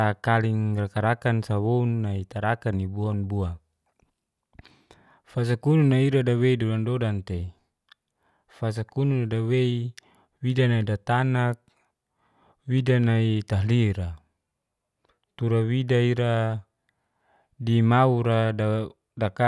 takaling raka-rakansa woun nao tarakani buanbua fasakununa ira dawei dodan-dodan tei. Fasakunu dawei widanai datanak widanai tahlira turawida ira dimaura